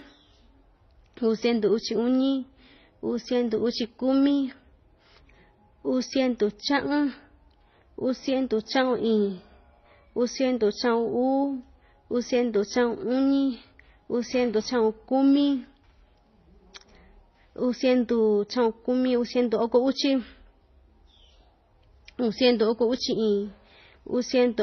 uu siendu uchi uñi, uu siendu uchi kumi, uu siendu cha'un, uu siendu cha'un iin, uu siendu cha'un uu, uu siendu cha'un uñi, uu siendu cha'un kumi uu siendu cha'un kumi, uu siendu oko uchi, uu siendu oko uchi iin, uu siendu